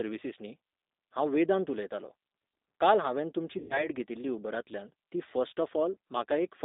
Services न्ही? हांव वेदांत उलयतालों. काल हावेंन तुमची घेतिल्ली उबरांतल्यान, ती फस्ट ऑफ ऑल, म्हाका एक